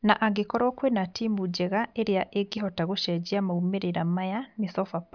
Na angĩkorwo kwĩna timũ njega ĩrĩa ĩngĩhota gũcenjia maumĩrĩra maya ni Sofapaka